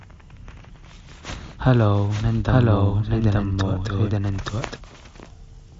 Thing a pelh.